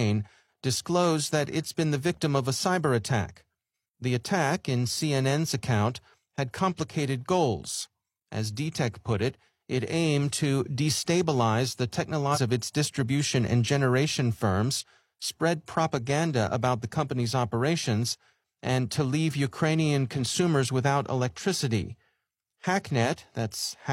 disclosed that it's been the victim of a cyber attack. The attack, in CNN's account, had complicated goals. As DTEK put it, it aimed to destabilize the technological of its distribution and generation firms, spread propaganda about the company's operations, and to leave Ukrainian consumers without electricity. XakNet, that's